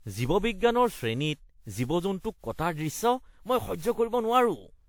জীৱবিজ্ঞানৰ শ্ৰেণীত জীৱ-জন্তুক কটাৰ দৃশ্য মই সহ্য কৰিব নোৱাৰো।